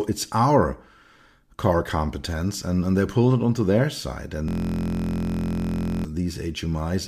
it's our core competence, and, and they pulled it onto their side, and these HMIs